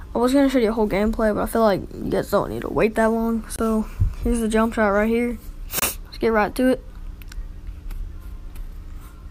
I was going to show you a whole gameplay, but I feel like you guys don't need to wait that long. So here's the jump shot right here. Let's get right to it.